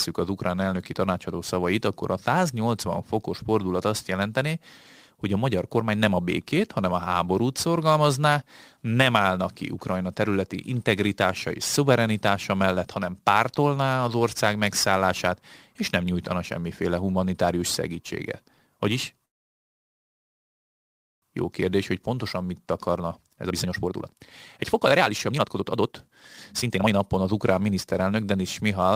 az ukrán elnöki tanácsadó szavait, akkor a 180 fokos fordulat azt jelenteni, hogy a magyar kormány nem a békét, hanem a háborút szorgalmazná, nem állna ki Ukrajna területi integritása és szuverenitása mellett, hanem pártolná az ország megszállását, és nem nyújtana semmiféle humanitárius segítséget. Vagyis jó kérdés, hogy pontosan mit akarna ez a bizonyos fordulat. Egy fokkal reálisabb nyilatkozót adott Szintén a mai napon az ukrán miniszterelnök Denis Mihal,